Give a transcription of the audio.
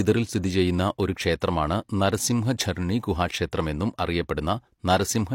ബീദറിൽ സ്ഥിതി ചെയ്യുന്ന ഒരു ക്ഷേത്രമാണ് നരസിംഹ ഝർണി ഗുഹാക്ഷേത്രം എന്നും അറിയപ്പെടുന്ന നരസിംഹ